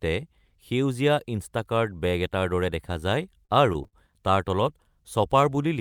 সেউজীয়া Instakart bag এটাৰ দৰে দেখা যায় আৰু তাৰ তলত "শ্বপাৰ" বুলি